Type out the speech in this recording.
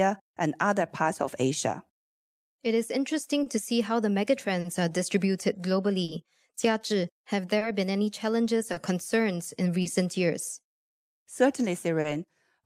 and other parts of Asia. It is interesting to see how the megatrends are distributed globally. Jia have there been any challenges or concerns in recent years? Certainly, Serene.